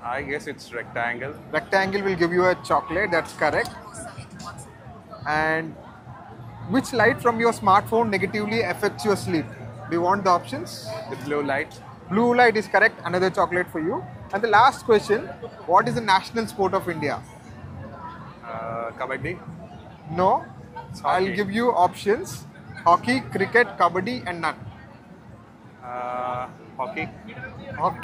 I guess it's rectangle. Rectangle will give you a chocolate, that's correct. And which light from your smartphone negatively affects your sleep? Do you want the options? The blue light. Blue light is correct, another chocolate for you. And the last question, what is the national sport of India? Uh, kabaddi. No, I'll give you options. Hockey, cricket, kabaddi and none. Uh, Hockey? Hockey